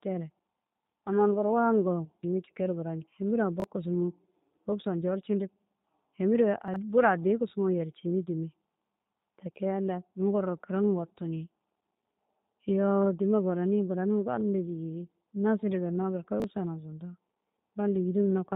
te re amma ini gor wawuŋa gor dîima ti kee ru barani hêmira buu kisimoo humusa ncorcidig. Hêmira bur addi kisiwoo yer cinni dîime te kee lanum ini gor kiriŋa gor tunni iyoo dîima barani baranum gali ru yîri nasire bênoo ber humusa hunaa zunta gali yîrim noko